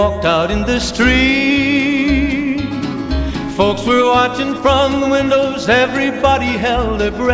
walked out in the street. Folks were watching from the windows, everybody held their breath.